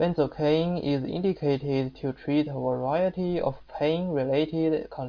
Benzocaine is indicated to treat a variety of pain-related